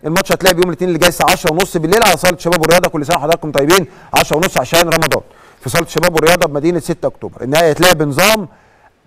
الماتش هيتلعب يوم الاثنين اللي جاي الساعه 10:30 بالليل على صاله شباب الرياضه كل سنه وحضراتكم طيبين 10:30 عشان رمضان في صاله شباب ورياضه بمدينه 6 اكتوبر النهائي هيتلعب بنظام